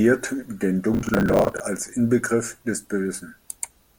den dunklen Lord als Inbegriff des Bösen.